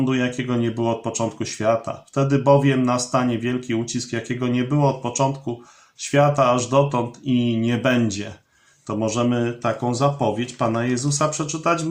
jakiego nie było od początku świata. Wtedy bowiem nastanie wielki ucisk, jakiego nie było od początku świata aż dotąd i nie będzie to możemy taką zapowiedź Pana Jezusa przeczytać w